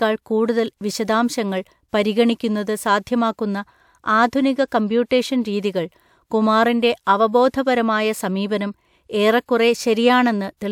കൂടുതൽ വിശദാംശങ്ങൾ പരിഗണിക്കുന്നത് സാധ്യമാക്കുന്ന ആധുനിക കമ്പ്യൂട്ടേഷൻ രീതികൾ, കുമാറിന്റെ അവബോധപരമായ സമീപനം ഏറെക്കുറെ ശരിയാണെന്ന്